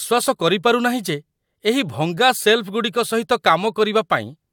ବିଶ୍ୱାସ କରିପାରୁନାହିଁ ଯେ ଏହି ଭଙ୍ଗା ସେଲଫ୍‌ଗୁଡ଼ିକ ସହିତ କାମ କରିବା ପାଇଁ